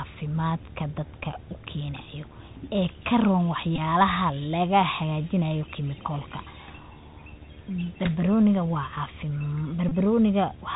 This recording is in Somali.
caafimadka dadka ukeenayo ee karoon waxyalaha lagahajinayo kemikolka, barbarooniga waxad